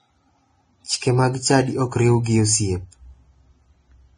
Chike mag chadi ok riw gi osiep.